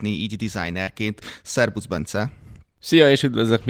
így designerként. Szerbusz Bence! Szia, és üdvözlök